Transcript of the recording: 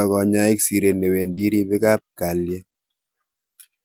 kanyoik siret newendi ribik ab kaliet.